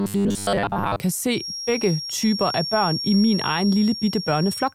om, fordi nu sidder jeg bare og kan se begge typer af børn i min egen lille bitte børneflok.